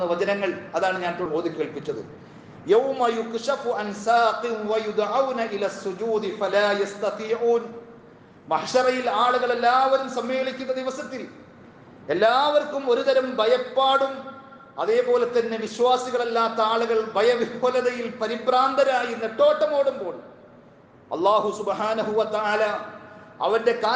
വചനങ്ങൾ അതാണ് ഞാൻ ഓതി കേൾപ്പിച്ചത് يوم يكشف عن ساق ويدعون إلى السجود فلا يستطيعون മഹ്ഷറയിൽ ആളുകൾ എല്ലാവരും സമ്മേളിക്കുന്ന ദിവസത്തിൽ എല്ലാവർക്കും ഒരുതരം ഭയപ്പാടും അതേപോലെ തന്നെ വിശ്വാസികളല്ലാത്ത ആളുകൾ ഭയവിഹ്വലതയിൽ പരിഭ്രാന്തരായി നെട്ടോട്ടമോടുമ്പോൾ അള്ളാഹു സുബാനഹുവ താല അവന്റെ